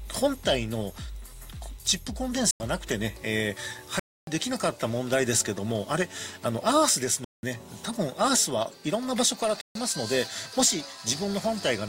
ー、本体のチップコンデンサがなくてね、えー、配できなかった問題ですけども、あれ、あの、アースですのね、多分アースはいろんな場所から取れますので、もし自分の本体が